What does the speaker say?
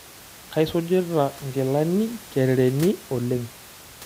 Kaisujita nkilani kerereni oleng.